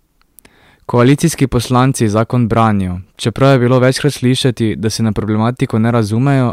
Koalicijski poslanci zakon branijo, čeprav je bilo večkrat slišati, da se na problematiko ne razumejo,